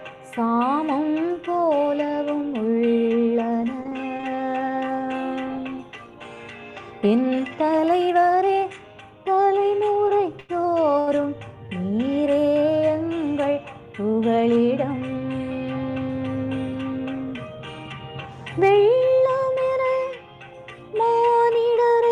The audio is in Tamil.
சாமம் போலவும் உள்ளன என் தலைவரே தலைமுறை தோறும் நீரே எங்கள் புகழிடம் வெள்ளி